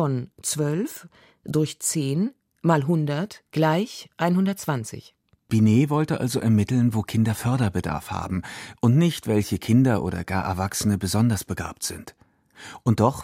von 12 durch 10 mal 100 gleich 120. Binet wollte also ermitteln, wo Kinder Förderbedarf haben und nicht, welche Kinder oder gar Erwachsene besonders begabt sind. Und doch